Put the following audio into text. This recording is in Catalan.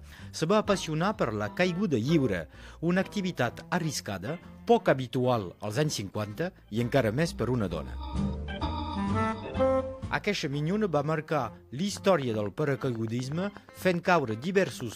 se va apassionar per la caiguda lliure, una activitat arriscada, poc habitual als anys 50 i encara més per una dona. Aquesta minyona va marcar l'història del paracaigudisme fent caure diversos